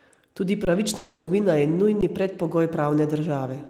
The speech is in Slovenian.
Tudi pravična domovina je nujni predpogoj pravne države.